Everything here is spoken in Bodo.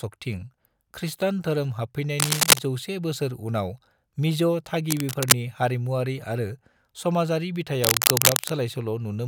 दशकथिं खृष्टान धोरोम हाबफैनायनि 100 बोसोर उनाव मिज' थागिबिफोरनि हारिमुआरि आरो समाजारि बिथायाव गोब्राब सोलायसोल' नुनो